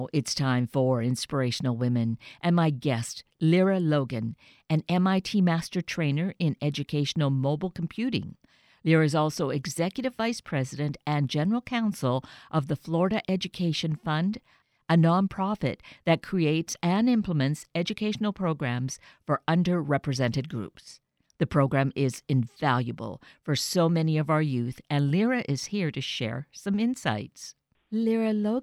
it's time for Inspirational Women and my guest, Lyra Logan, an MIT Master Trainer in Educational Mobile Computing. Lyra is also Executive Vice President and General Counsel of the Florida Education Fund, a nonprofit that creates and implements educational programs for underrepresented groups. The program is invaluable for so many of our youth, and Lyra is here to share some insights. Lyra Logan,